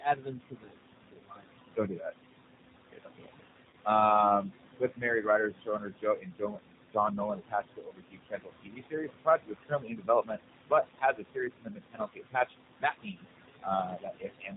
added them to the the line itself. Don't do that yeah, don't do that, please. Um, with married writers and showrunners mm. Joe and John, John Nolan attached to oversee potential TV series, the project is currently in development but has a serious commitment penalty attached. That means uh, that if